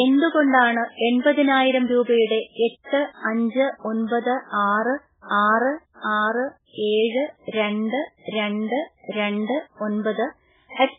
എന്തുകൊണ്ടാണ് എൺപതിനായിരം രൂപയുടെ എട്ട് അഞ്ച് ഒമ്പത് ആറ് ആറ് ആറ് ഏഴ് രണ്ട് രണ്ട് രണ്ട് ഒമ്പത് അറ്റ്‌